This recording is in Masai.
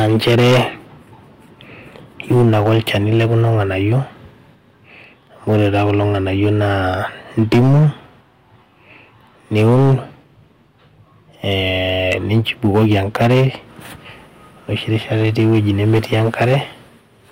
nchere iun ake olchani lekuna ng'anayio amu ore taa kulo ng'anayio naa ndimu niun eh ni nibukoki enkare enoshi rishata itii ewueji nemetii enkare